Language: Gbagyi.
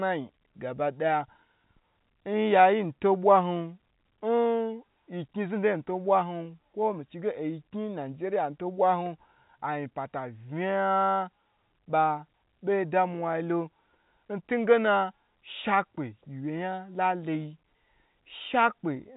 nayin gabadaya in yayai nu to bwan nkni znidna ye nu to bwan kwo mici ge oyi kni nigeria to bwan ayin pata vna yan ba beye damuwa lo ntun ngena shakpe gyiwye yan la loyi, sha kpe gyiwye